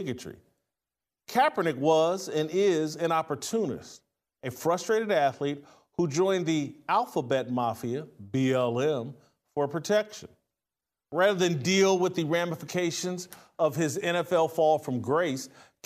bigotry. Kaepernick was and is an opportunist, a frustrated athlete who joined the Alphabet Mafia, BLM, for protection. Rather than deal with the ramifications of his NFL fall from grace,